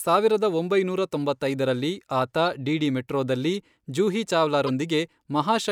ಸಾವಿರದ ಒಂಬೈನೂರ ತೊಂಬತ್ತೈದರಲ್ಲಿ, ಆತ ಡಿಡಿ ಮೆಟ್ರೋದಲ್ಲಿ ಜೂಹಿ ಚಾವ್ಲಾರೊಂದಿಗೆ ಮಹಾಶಕ್ತಿ